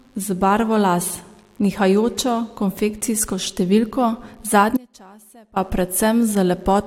z barvo las, nihajočo konfekcijsko številko, zadnje pa predvsem z lepotnimi